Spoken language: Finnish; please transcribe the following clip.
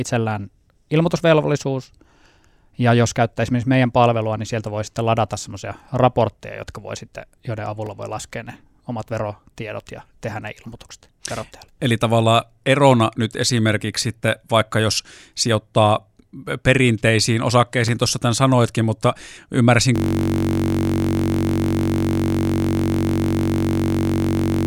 itsellään ilmoitusvelvollisuus, ja jos käyttää esimerkiksi meidän palvelua, niin sieltä voi sitten ladata semmoisia raportteja, jotka voi sitten, joiden avulla voi laskea ne omat verotiedot ja tehdä ne ilmoitukset verottajalle. Eli tavallaan erona nyt esimerkiksi sitten vaikka jos sijoittaa perinteisiin osakkeisiin, tuossa tämän sanoitkin, mutta ymmärsinkö